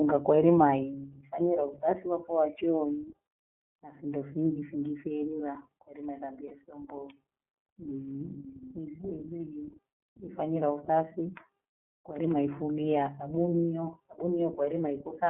kwaelima hii, samia lofwasi wepoachui, masindosi ngushindi fyelula, kweli madhambi yafungu, ni bue bumu, nifanye laopasi kwaeli naifumia, abonia aboni kwaeli naikosambia.